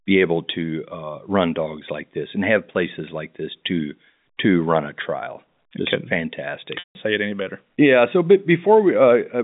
be able to uh, run dogs like this and have places like this to to run a trial. Just couldn't, fantastic. say it any better. Yeah. So, but before we uh, uh,